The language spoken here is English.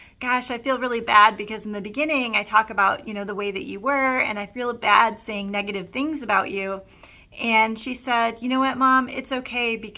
gosh, I feel really bad because in the beginning I talk about, you know, the way that you were and I feel bad saying negative things about you. And she said, you know what, mom, it's okay